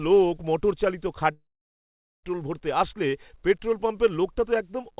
লোক মোটর চালিত খাটিয়াতে পেট্রোল ভরতে আসলে, পেট্রোল পাম্পের লোকটা তো একদম